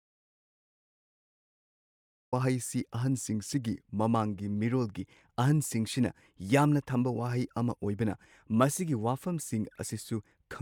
ꯋꯥꯍꯩꯁꯤ ꯑꯍꯟꯁꯤꯡꯁꯤꯒꯤ ꯃꯃꯥꯡꯒꯤ ꯃꯤꯔꯣꯜꯒꯤ ꯑꯍꯟꯁꯤꯡꯁꯤꯅ ꯌꯥꯝꯅ ꯊꯝꯕ ꯋꯥꯍꯩ ꯑꯃ ꯑꯣꯏꯕꯅ ꯃꯁꯤꯒꯤ ꯋꯥꯐꯝꯁꯤꯡ ꯑꯁꯤꯁꯨ